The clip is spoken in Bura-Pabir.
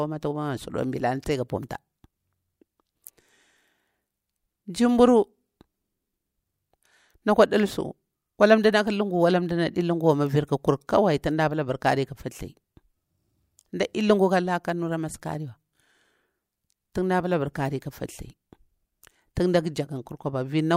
wa nmatukumaga suɗiwa nbilani sai gu pumta. Njir nburu na kwa dal su wala nɗah lungu, wala nɗanadi lunguwa, virƙu kur kawai tin de pala kari ƙu fulti ɗadadi lungu kah lah kana kara mas kariwa tin dah pala abir kari ƙu furthli. Tin ndaƙu jakuukar kwaba, vir na